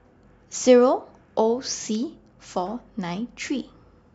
Zero O C four nine three